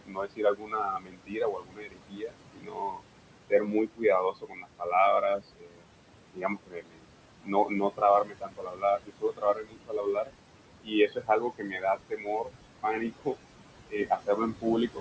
no decir alguna mentira o alguna herejía, sino ser muy cuidadoso con las palabras, eh, digamos que me, me- no, no trabarme tanto al hablar, yo suelo trabarme mucho al hablar y eso es algo que me da temor, pánico eh, hacerlo en público,